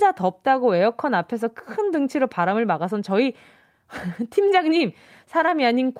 덥다고 에어컨 앞에서 큰 등치로 바람을 막아선 저희 팀장님, 사람이 아닌